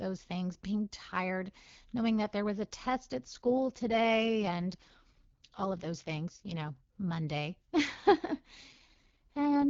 those things, being tired, knowing that there was a test at school today and all of those things, you know, Monday. and